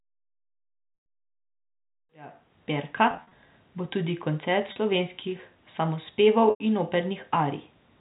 razstave Tomaža Izidorja Perka bo tudi koncert slovenskih samospevov in opernih arij.